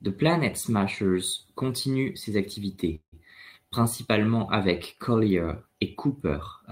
The Planet Smashers continue ses activités, principalement avec Collyer et Cooper à